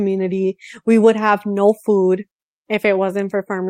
community. We would have no food if it wasn't for farmers.